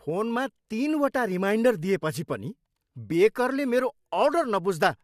फोनमा तिनवटा रिमाइन्डर दिएपछि पनि बेकरले मेरो अर्डर नबुझ्दा